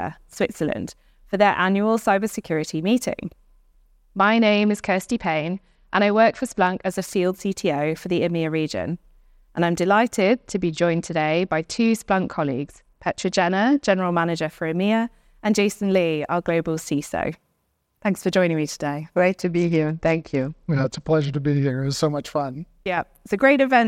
Switzerland, for their annual cybersecurity meeting. My name is Kirsty Paine, and I work for Splunk as a field CTO for the EMEA region. And I'm delighted to be joined today by two Splunk colleagues, Petra Jenner, General Manager for EMEA, and Jason Lee, our Global CISO. Thanks for joining me today. Great to be here. Thank you. Yeah, it's a pleasure to be here. It was so much fun. Yeah, it's a great event.